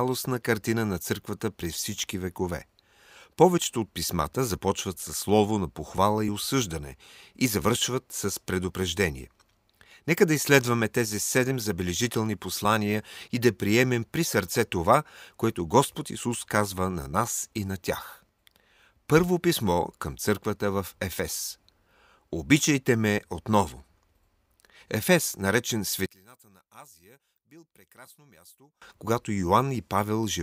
цялостна картина на църквата през всички векове. Повечето от писмата започват с слово на похвала и осъждане и завършват с предупреждение. Нека да изследваме тези седем забележителни послания и да приемем при сърце това, което Господ Исус казва на нас и на тях. Първо писмо към църквата в Ефес. Обичайте ме отново. Ефес, наречен Светлината на Азия, бил прекрасно място, когато Йоанн и Павел